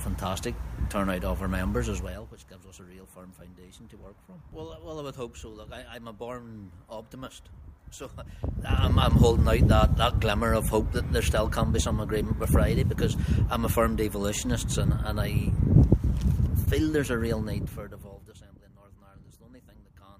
fantastic turnout of our members as well, which gives us a real firm foundation to work from. Well, well, I would hope so. Look, I, I'm a born optimist. So I'm, I'm, holding out that, that glimmer of hope that there still can be some agreement by Friday because I'm a firm devolutionist and, and I feel there's a real need for a devolved assembly in Northern Ireland. It's the only thing that can